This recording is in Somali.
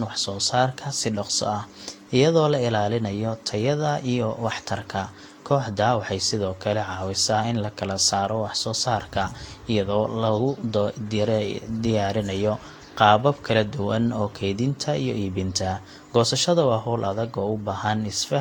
wax soo saarka si dhaqso ah, iyadoo la ilaalinayo tayada iyo waxtarka. Kooxda waxay sidoo kale caawisaa in la kala saaro wax soo saarka, iyadoo lagu diyaarinayo qaabab kala duwan oo kaydinta iyo iibinta. Goosashada waa hawl adag oo u baahan isfaham